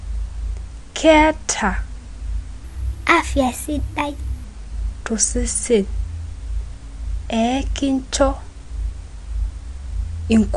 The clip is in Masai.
meeta afia sidai tosesen. pee kincho